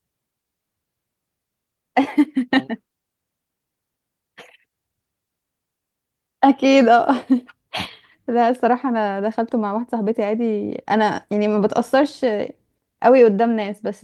اكيد اه لا الصراحة انا دخلته مع واحدة صاحبتي عادي انا يعني ما بتأثرش قوي قدام ناس بس